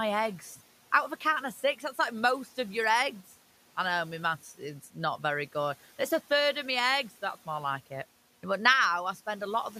eggs. Out of a carton of six, that's like most of your eggs. I know, my maths is not very good. It's a third of my eggs. That's more like it. But now I spend a lot of the